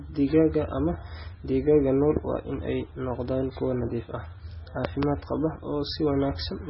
digaaga ama digaagga nool waa in ay noqdaan kuwo nadiif ah, caafimaad qaba, oo si wanaagsan